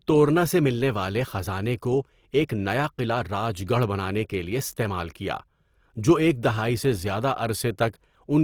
تورنا سے ملنے والے خزانے کو ایک نیا قلعہ راج گڑھ بنانے کے لیے استعمال کیا، جو ایک دہائی سے زیادہ عرصے تک ان